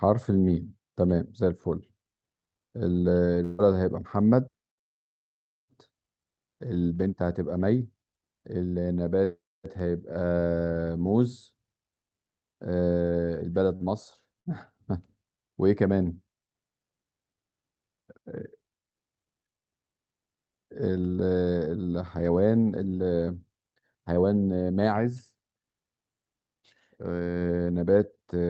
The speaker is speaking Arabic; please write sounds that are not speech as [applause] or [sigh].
حرف الميم تمام زي الفل ال- الولد هيبقى محمد البنت هتبقى مي النبات هيبقى موز آه البلد مصر [laughs] وايه كمان ال- الحيوان الحيوان ماعز آه، نبات